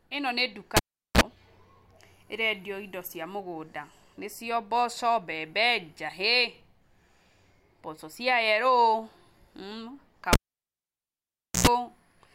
ĩno nĩ nduka ĩrendio indo cia mũgũnda nĩcio mboco, mbembe, njahĩ, mboco cia yellow,